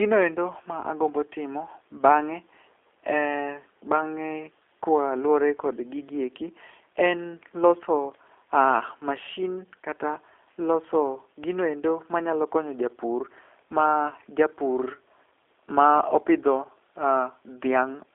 Ginoendo ma agombo timo bang'e, bang'e kwa luwore kod gigieki, en loso mashin kata loso ginoendo manyalo konyo japur. Ma japur ma opidho dhiang'